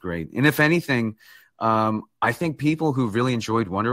great, and if anything, um, I think people who really enjoyed Wonder